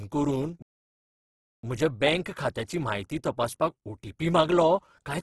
करून म्हज्या बँक खात्याची म्हायती तपासपाक ओटीपी मागलो काय